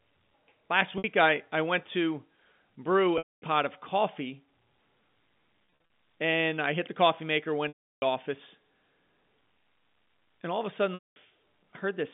Last week, I, I went to brew pot of coffee and I hit the coffee maker, went office, and all of a sudden f- heard this